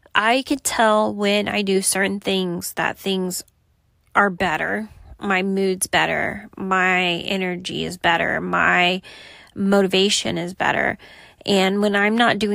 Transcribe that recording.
I could tell when I do certain things that things are better. My mood's better. My energy is better. My motivation is better. And when I'm not doing